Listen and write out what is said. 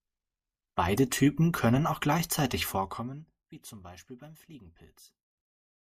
Beide Typen können auch gleichzeitig vorkommen, wie zum Beispiel beim Fliegenpilz.